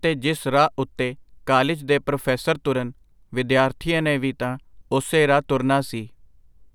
ਅਤੇ ਜਿਸ ਰਾਹ ਉਤੇ ਕਾਲਿਜ ਦੇ ਪ੍ਰੋਫੈਸਰ ਤੁਰਨ, ਵਿਦਿਆਰਥੀਆਂ ਨੇ ਵੀ ਤਾਂ ਉਸੇ ਰਾਹ ਤੁਰਨਾ ਸੀ.